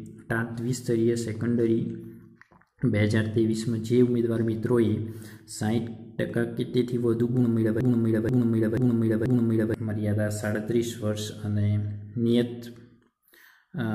TAT દ્વિસ્તરીય secondary બે હજાર ત્રેવીસમાં જે ઉમેદવાર મિત્રોએ સાહીઠ ટકા કે તેથી વધુ ગુણ મેળવેલા મર્યાદા સાડત્રીસ વર્ષ અને નિયત